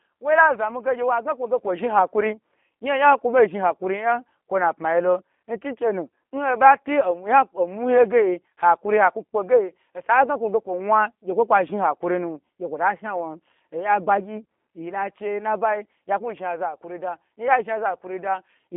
wo la zamu ge gye wa gna kwo ge kwozhi hakuri, yahaya kwo bo zhi hakuri yan kwoi napma yi lo ntinchenu nhobo ti omuya omu ye ge hakuri haku kpe ge nhagna kwo ge kwo wan gye kwo kwa zhni hakuri nu kwa ta shan wani oya gbagyi yila che nbayi yaku zhi aza hakurida nya zha za hakuri